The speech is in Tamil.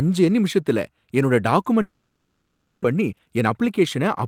அஞ்சே நிமிஷத்துல என்னோட டாகுமெண்ட்ஸ பண்ணி என் அப்ளிகேஷன